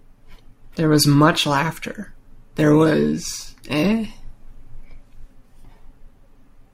'There was much laughter.' 'There was, eh?'